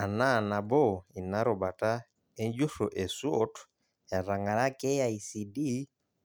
Anaa nabo ina rubata enjurro e SWOT, etang'ara KICD